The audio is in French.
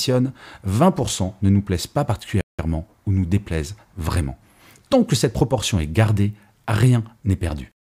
passionnent, 20% ne nous plaisent pas particulièrement ou nous déplaisent vraiment. Tant que cette proportion est gardée, rien n'est perdu.